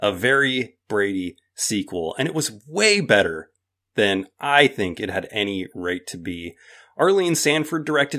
a very Brady sequel, and it was way better than I think it had any right to be. Arlene Sanford directed